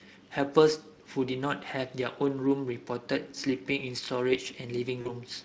helpers who did not have their own room reported sleeping in storage and living rooms